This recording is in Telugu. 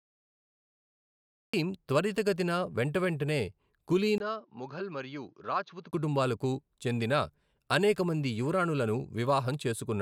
సలీం త్వరితగతిన వెంటవెంటనే, కులీన ముఘల్ మరియు రాజ్పుత్ కుటుంబాలకు చెందిన అనేక మంది యువరాణులను వివాహం చేసుకున్నాడు.